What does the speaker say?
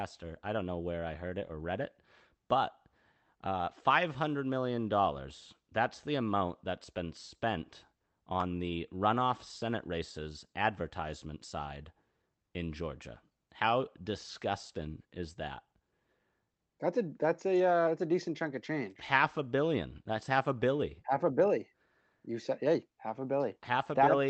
or I don't know where I heard it or read it, but uh, $500 million. That's the amount that's been spent on the runoff Senate races advertisement side in Georgia. How disgusting is that? That's a that's a uh, that's a decent chunk of change. Half a billion. That's half a billy. Half a billy. You said yeah, half a billy. Half a that's... billy.